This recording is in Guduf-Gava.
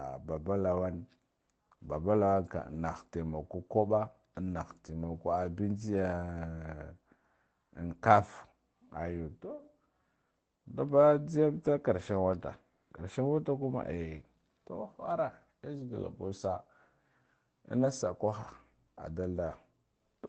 baba lowan, baba lowan kam inna ha kimaku kubba nahi taimako abenci ee an kuff ayu, tu ndaba nze yamde korshen wata karshen wata kuma eh tu khara yeze gala buw saa anna sakuha adalda